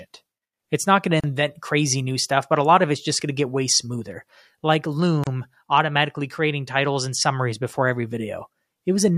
It's not going to invent crazy new stuff, but a lot of it's just going to get way smoother. Like Loom automatically creating titles and summaries before every video. It was a